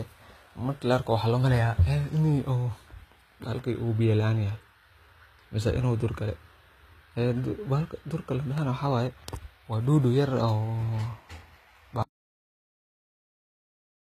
waxaa loo maleeya inuu biya laan yaho mise inuu duur gale waa dudu yar oo waxeeyna